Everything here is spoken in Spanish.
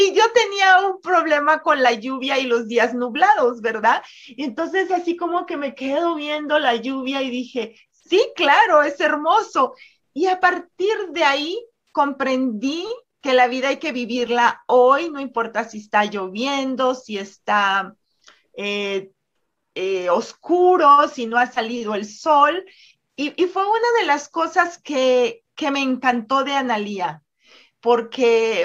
yo tenía un problema con la lluvia y los días nublados, ¿verdad? Y entonces así como que me quedo viendo la lluvia y dije, sí, claro, es hermoso. Y a partir de ahí comprendí que la vida hay que vivirla hoy, no importa si está lloviendo, si está eh, eh, oscuro, si no ha salido el sol. Y, fue una de las cosas que, que me encantó de Analía, porque,